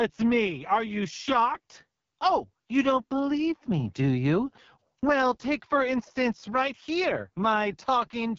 it's me. Are you shocked? Oh, you don't believe me, do you? Well, take for instance right here, my talking